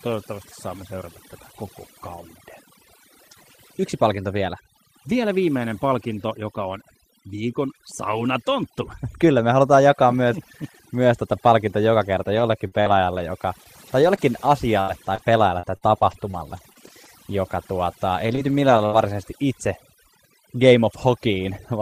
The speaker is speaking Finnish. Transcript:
toivottavasti saamme seurata tätä koko kauden. Yksi palkinto vielä. Vielä viimeinen palkinto, joka on viikon saunatonttu. Kyllä, me halutaan jakaa myös, myös tätä tota palkinta joka kerta jollekin pelaajalle, joka, tai jollekin asialle tai pelaajalle tai tapahtumalle, joka tuota, ei liity millään lailla varsinaisesti itse Game of Hockeyin,